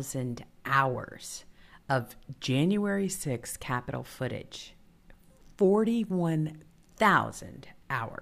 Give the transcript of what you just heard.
hours of January 6 Capitol footage. 41,000 hours